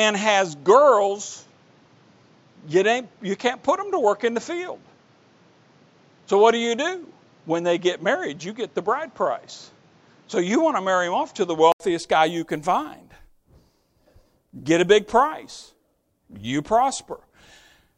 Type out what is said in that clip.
man has girls, you, ain't, you can't put them to work in the field. So what do you do? When they get married, you get the bride price. So you want to marry them off to the wealthiest guy you can find. Get a big price. You prosper.